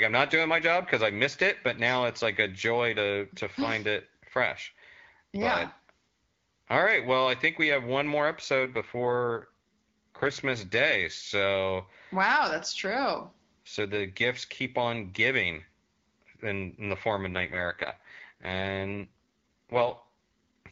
I'm not doing my job because I missed it, but now it's like a joy to to find it fresh. Yeah. But, all right. Well, I think we have one more episode before Christmas Day. So Wow, that's true. So the gifts keep on giving in, in the form of Nightmarica. And, well, I